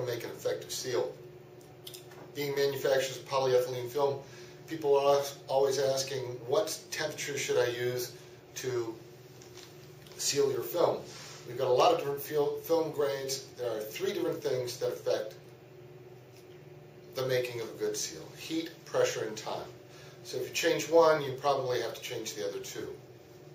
to make an effective seal. Being manufacturers of polyethylene film, people are always asking what temperature should I use to seal your film. We've got a lot of different film grades. There are three different things that affect the making of a good seal. Heat, pressure, and time. So if you change one, you probably have to change the other two.